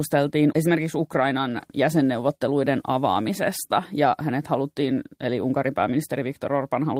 keskusteltiin esimerkiksi Ukrainan jäsenneuvotteluiden avaamisesta ja hänet haluttiin, eli Unkarin pääministeri Viktor Orban